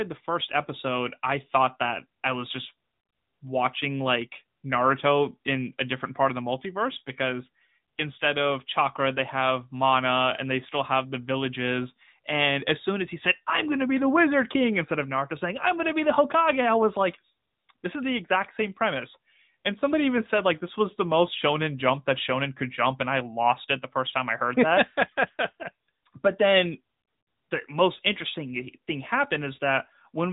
the first episode, I thought that I was just watching like Naruto in a different part of the multiverse because instead of chakra, they have mana and they still have the villages. And as soon as he said, I'm going to be the Wizard King, instead of Naruto saying, I'm going to be the Hokage, I was like, this is the exact same premise. And somebody even said, like, this was the most shonen jump that shonen could jump. And I lost it the first time I heard that. but then the most interesting thing happened is that when